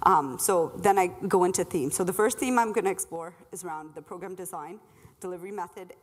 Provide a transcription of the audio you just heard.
Um, so then I go into themes. So the first theme I'm going to explore is around the program design, delivery method,